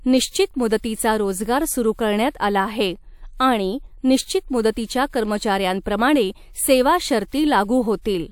निश्चित मुदतीचा रोजगार सुरु करण्यात आला आहे आणि निश्चित मुदतीच्या कर्मचार्यांऱ्यांप्रमाणे सेवा शर्ती लागू होतील.